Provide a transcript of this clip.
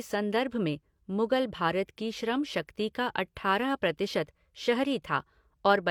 संदर्भ में, मुगल भारत की श्रम शक्ति का अठारह प्रतिशत शहरी था और